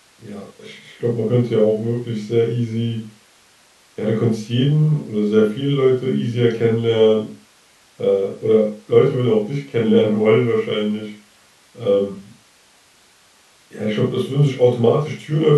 Ja, ich, ich glaube, man könnte ja auch wirklich sehr easy, ja, du könntest jeden oder sehr viele Leute easier kennenlernen. Äh, oder Leute würden auch dich kennenlernen wollen wahrscheinlich. Ähm, ja, ich glaube, das würden sich automatisch Türen